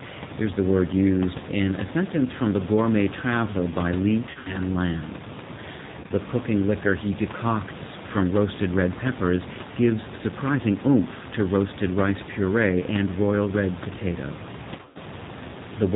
Here's the word used in a sentence from The Gourmet Traveler by Lee Tran Lam. The cooking liquor he decocts from roasted red peppers gives surprising oomph to roasted rice puree and royal red potato. The